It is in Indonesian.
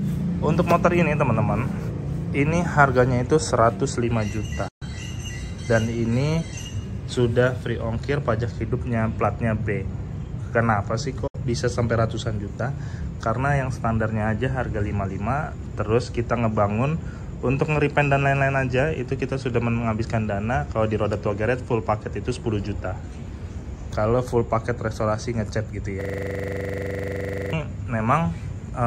untuk motor ini teman-teman ini harganya itu 105 juta dan ini sudah free ongkir pajak hidupnya platnya B kenapa sih kok bisa sampai ratusan juta karena yang standarnya aja harga 55 terus kita ngebangun untuk ngeripen dan lain-lain aja itu kita sudah menghabiskan dana kalau di roda tua garet full paket itu 10 juta kalau full paket restorasi ngecat gitu memang